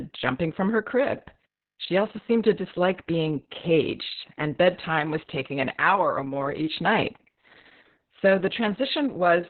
jumping from her crib. She also seemed to dislike being caged, and bedtime was taking an hour or more each night. So the transition was